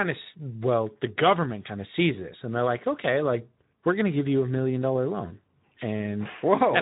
of, well, the government kind of sees this and they're like, okay, like, we're going to give you a million dollar loan. And Whoa. at